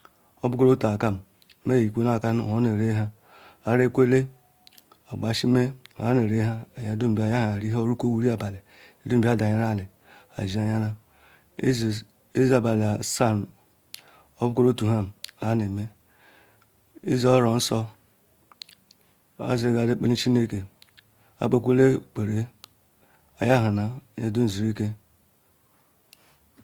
obukoriri otu akam, me yekwaha aka nu ha oneri nha ma rikwele, agbashime nunha nerinha, ayadum baa rikwome eri abali nha dem ba dayaha ali ashe ayara, izuzu ezeabali azaa obukoriri nu otu ham me aname nu ezioro nso azigan yekpenu chineke, akpe kwele ayahana, ye dum suru ike.